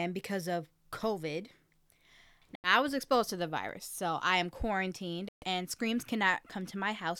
because of COVID. Now, I was exposed to the virus, so I am quarantined, and Screams cannot come to my house